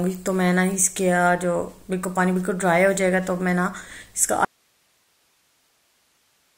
तो मैं ना इसके जो बिल्कुल पानी बिल्कुल ड्राई हो जाएगा तो मैं ना इसका